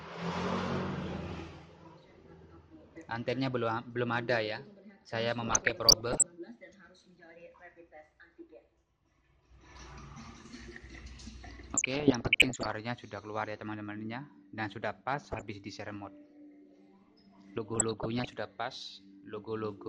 antennya belum belum ada ya saya memakai probe Oke, yang penting suaranya sudah keluar ya teman-temannya dan sudah pas habis di share mode. Logo-logonya sudah pas, logo-logo